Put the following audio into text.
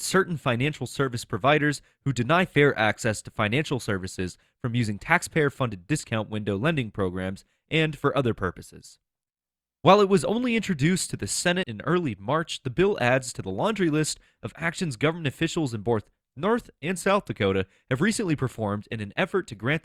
certain financial service providers who deny fair access to financial services from using taxpayer funded discount window lending programs and for other purposes. While it was only introduced to the Senate in early March, the bill adds to the laundry list of actions government officials in both North and South Dakota have recently performed in an effort to grant